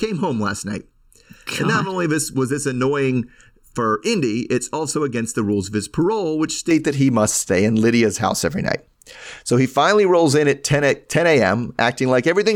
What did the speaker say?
came home last night. God. And not only this was this annoying for Indy, it's also against the rules of his parole, which state that he must stay in Lydia's house every night. So he finally rolls in at 10, at 10 a.m., acting like everything's